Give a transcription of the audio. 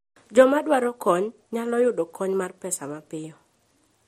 Joma dwaro kony nyalo yudo kony mar pesa mapiyo.